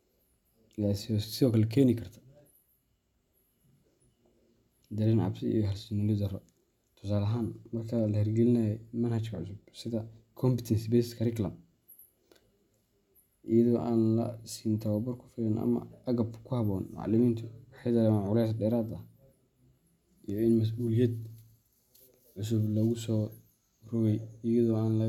ayaa sidoo kale keeni kara dareen cabsi iyo xasillooni-darro. Tusaale ahaan, marka la hirgeliyo manhaj cusub sida Competency Based Curriculum iyada oo aan la siin tababar ku filan ama agab ku habboon, macallimiintu waxay dareemaan culays dheeraad ah iyo in mas'uuliyad cusub lagu soo rogay iyadoo aan